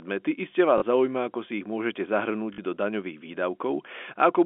predmety, iste vás zaujíma, ako si ich môžete zahrnúť do daňových výdavkov a ako